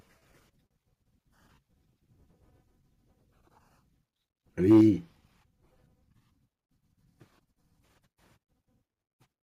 Oui.